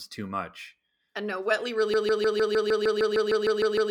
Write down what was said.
too much. And no, wetly really